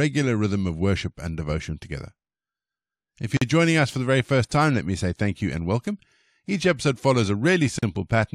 regular rhythm of worship and devotion together. If you're joining us for the very first time, let me say thank you and welcome. Each episode follows a really simple pattern.